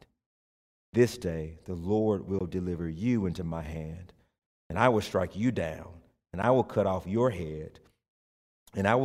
This day the Lord will deliver you into my hand, and I will strike you down, and I will cut off your head, and I will